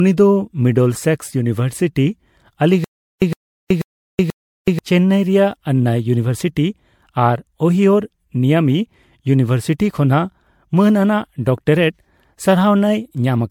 ᱩᱱᱤᱫᱚ Middlesex University, Aligarh Chennai ᱨᱮᱭᱟᱜ Anna University, ᱟᱨ ᱳᱦᱤᱳᱨ ᱢᱤᱭᱟᱢᱤ ᱤᱭᱩᱱᱤᱵᱷᱟᱨᱥᱤᱴᱤ ᱠᱷᱚᱱᱟᱜ ᱢᱟᱹᱱ ᱟᱱᱟᱜ ᱰᱚᱠᱴᱚᱨᱮᱴ ᱥᱟᱨᱦᱟᱣᱱᱟᱭ ᱧᱟᱢ